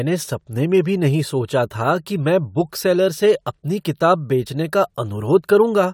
मैंने सपने में भी नहीं सोचा था कि मैं बुकसेलर से अपनी किताब बेचने का अनुरोध करूँगा